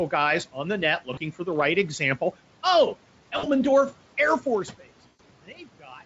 guys on the net looking for the right example. Oh, Elmendorf Air Force Base. They've got